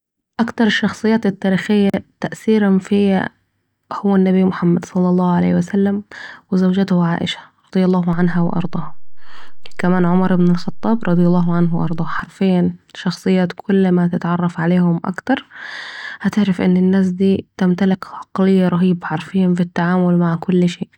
من اكتر الشخصيات التاريخية تأثيراً فيا هو النبي محمد« صل الله عليه وسلم » و زوجته عائشه «رضي الله عنها و ارضها » و عمر إبن الخطاب «رضي الله عنه و أرضاه » حرفياً شخصيات كل ما تتعرف عليهم أكتر هتعرف أن الناس دي تمتلك عقلية رهيبه حرفياً في التعامل مع كل شئ